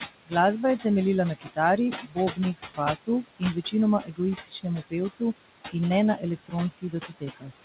Glasba je temeljila na kitari, bobnih, basu in večinoma egoističnemu pevcu, in ne na elektronskih datotekah.